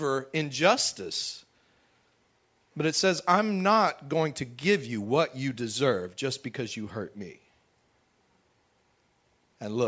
over injustice, but it says, I'm not going to give you what you deserve just because you hurt me. And look,